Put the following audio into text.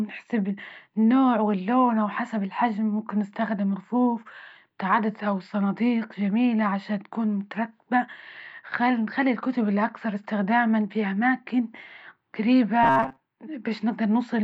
ونحسب النوع واللون أو حسب الحجم، ممكن نستخدم رفوف ابتعدت أو الصناديق جميلة عشان تكون متركبة، خل نخلي الكتب اللي أكثر استخداما في أماكن جريبة بش نقدر نوصل